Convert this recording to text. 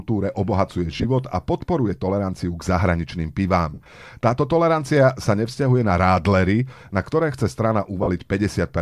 kultúre obohacuje život a podporuje toleranciu k zahraničným pivám. Táto tolerancia sa nevzťahuje na rádlery, na ktoré chce strana uvaliť 50%